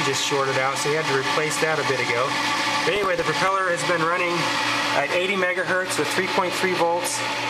just shorted out, so we had to replace that a bit ago. But anyway, the propeller has been running at 80 megahertz with 3.3 volts